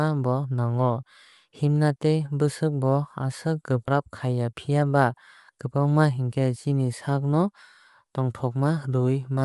bo nango. Himma khe bwsak no asuk kwrak khaiya phiaba kwbangma himkhe chini saak no tongthokma ruui